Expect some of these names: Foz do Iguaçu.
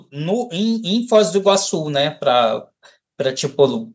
no, em, em Foz do Iguaçu, né? Para, para, tipo,